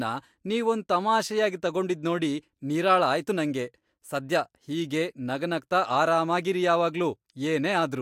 ನೀವೊಂದ್ ತಮಾಷೆಯಾಗ್ ತಗೊಂಡಿದ್ನೋಡಿ ನಿರಾಳ ಆಯ್ತು ನಂಗೆ, ಸದ್ಯ ಹೀಗೇ ನಗನಗ್ತಾ ಆರಾಮಾಗಿರಿ ಯಾವಾಗ್ಲೂ, ಏನೇ ಆದ್ರೂ.